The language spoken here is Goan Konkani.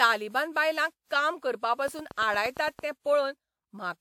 तालिबान बायलांक काम करपापसून आडायतात तें पळोवन म्हाका